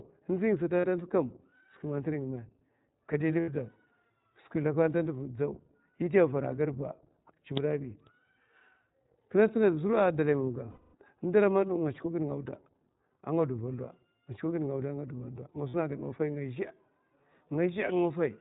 ndzi nga atanta skwi ya mè antè riy nga mè? Skwi laka antanta ba dzau, sum n'dè avara azuɓi kinè tsina zura dalay mamga? Ndara man nga tsuko giè nga auda anga do ava ndo anga gaèa nga zhè anga maffay